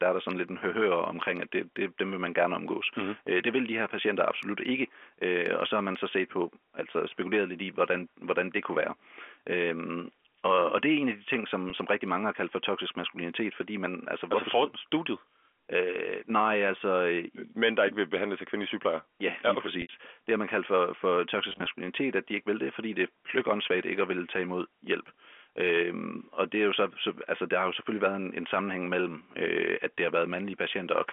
der er der sådan lidt en høhør omkring, at det, det, dem vil man gerne omgås. Mm-hmm. Øh, det vil de her patienter absolut ikke, øh, og så har man så set på, altså spekuleret lidt i, hvordan, hvordan det kunne være. Øh, og, og det er en af de ting, som, som rigtig mange har kaldt for toksisk maskulinitet, fordi man... Altså, altså for studiet? Øh, nej, altså... Øh, Mænd, der ikke vil behandles af kvindelige sygeplejere? Ja, lige ja, okay. præcis. Det har man kaldt for, for toksisk maskulinitet, at de ikke vil det, fordi det er pløkåndssvagt ikke at ville tage imod hjælp. Øh, og det er jo så, så, altså, der har jo selvfølgelig været en, en sammenhæng mellem, øh, at det har været mandlige patienter og